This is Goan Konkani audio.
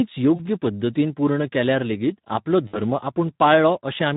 तींच योग्य पद्दतीन पूर्ण केल्यार लेगीत आपलो धर्म आपूण पाळळो अशें आमी